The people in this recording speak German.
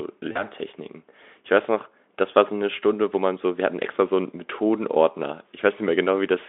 Lerntechniken. Ich weiß noch, das war so eine Stunde, wo man so, wir hatten extra so einen Methodenordner. Ich weiß nicht mehr genau, wie das